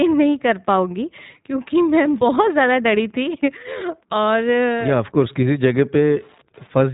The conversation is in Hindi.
नहीं कर पाऊंगी क्योंकि मैं बहुत ज़्यादा डरी थी और या ऑफ कोर्स किसी जगह पे फंस